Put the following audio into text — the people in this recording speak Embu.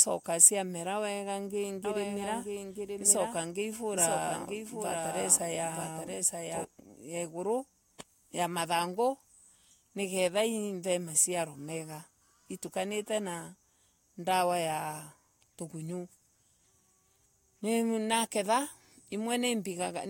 Ngicoka ciamera weaa ngirimira. ngisoka ngiivura ferterliser ya toe ya iguru ya mathango. Nigetha ive maciaro mega. Itukanire na ndawa ya tugunyo. Naketha imwe nimbigaga